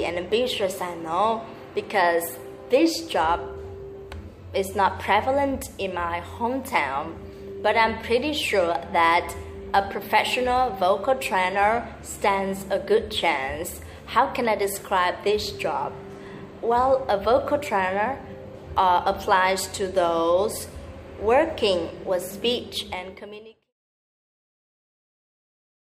and ambitious, I know, because this job is not prevalent in my hometown, but I'm pretty sure that a professional vocal trainer stands a good chance. How can I describe this job? Well, a vocal trainer uh, applies to those working with speech and communication. I mean, uh, to